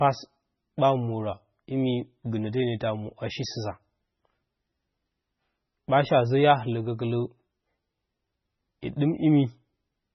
pas ɓa mwora, imi gɨnale nə ta mwo a shi sɨsa ɓa shea zə hya ɨlə gə kɨla hye ɗɨm imi